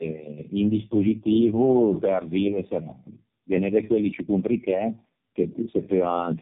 e un dispoxitivo pe arvîlo e serrâlo. Ghe n'é de quelli ciù complicæ che se peuan